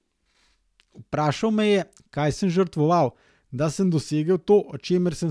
Vprašal me je, kaj sem žrtvoval, da sem dosegel to, o čemer sem